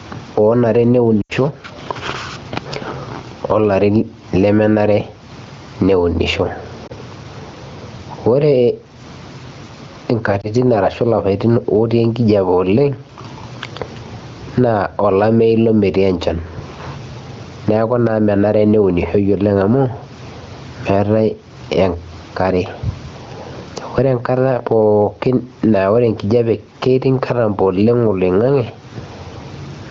oolare neunisho ilarin lemenare neunisho. ore nkatitin arashu ilapaitin otii enkijiape oleng, naa olameyu ilo metii enchan neeku naa menare ilo neunishoi oleng amu eetae enkare. ore enkata pookin naa ore enkijiape ketii nkatampo oleng oloingang'e,